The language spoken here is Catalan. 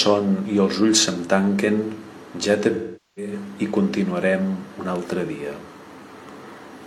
son i els ulls se'm tanquen, ja i continuarem un altre dia.